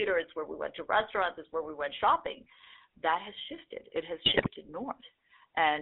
it's where we went to restaurants, it's where we went shopping. That has shifted. It has shifted north. And